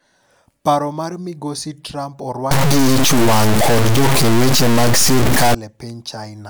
Paro mar migosi Trump orwaki gi ichwang' kod jo kee weche mag sirkal e piny China.